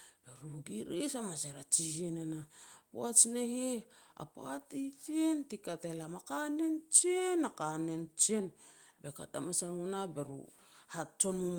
be ru giris hamas er a jiien e nah. Poaj ne heh, a party jen ti kat elam, a kanen jen, a kanen jen. Be kat hamas a no nah, be ru hat jon momoa